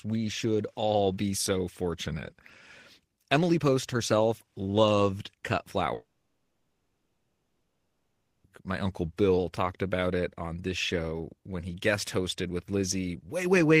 We should all be so fortunate. Emily Post herself loved cut flowers. my Uncle Bill talked about it on this show when he guest hosted with Lizzie way, way, way